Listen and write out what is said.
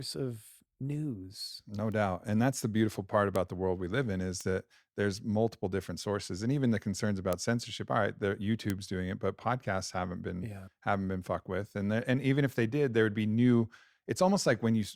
of news. No doubt. And that's the beautiful part about the world we live in is that there's multiple different sources and even the concerns about censorship. All right, the YouTube's doing it, but podcasts haven't been yeah. haven't been fucked with. And and even if they did, there would be new it's almost like when you